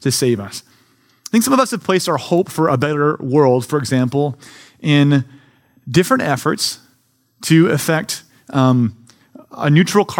to save us. I think some of us have placed our hope for a better world, for example, in different efforts to affect um, a neutral